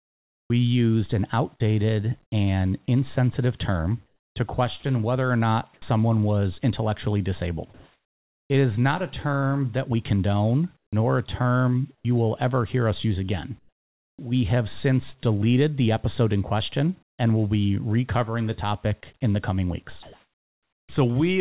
we used an outdated and insensitive term to question whether or not someone was intellectually disabled. It is not a term that we condone, nor a term you will ever hear us use again. We have since deleted the episode in question and will be recovering the topic in the coming weeks. So we